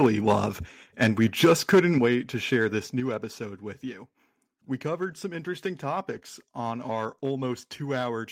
love, and we just couldn't wait to share this new episode with you. We covered some interesting topics on our almost two hour